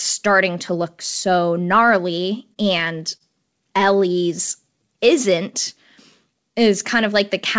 starting to look so gnarly, and Ellie's isn't, is kind of like the